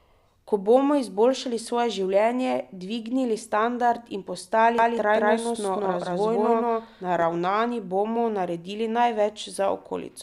Ko bomo izboljšali svoje življenje, dvignili standard in postali trajnostno razvojno naravnani, bomo naredili največ za okolico.